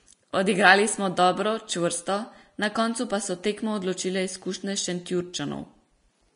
Odigrali smo dobro, čvrsto, na koncu pa so tekmo odločile izkušnje Šentjurčanov.